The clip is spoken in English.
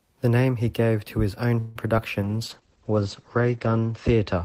The name he gave to his own productions was "Ray Gun Theater".